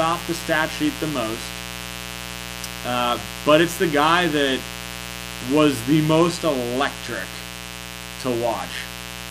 off the stat sheet the most, uh, but it's the guy that was the most electric to watch,